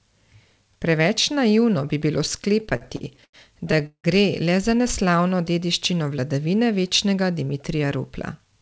Preveč naivno bi bilo sklepati, da gre le za neslavno dediščino vladavine večnega Dimitrija Rupla.